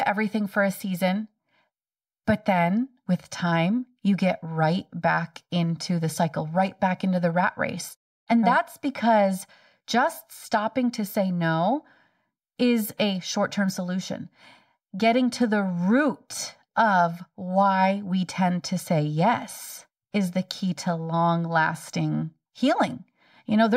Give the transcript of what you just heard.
everything for a season. But then with time, you get right back into the cycle, right back into the rat race. And right. that's because just stopping to say no is a short term solution. Getting to the root of why we tend to say yes is the key to long lasting healing. You know,